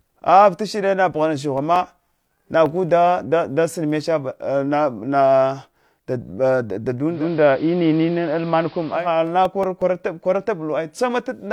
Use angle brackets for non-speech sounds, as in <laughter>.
avita shiɗe pghan shighana nagdada sin meche nana <unintelligible> ba dadin inide ala alaman kam kwarata bol lu na